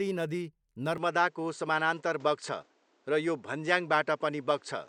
नदी नर्मदाको समानान्तर बग्छ र यो भन्ज्याङ्बाट पनि बग्छ।